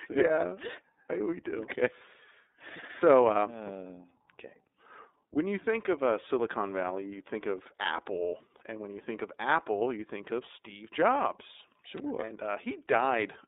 yeah, I, we do. Okay. So, um, uh, okay. When you think of uh, Silicon Valley, you think of Apple, and when you think of Apple, you think of Steve Jobs. Sure. And uh, he died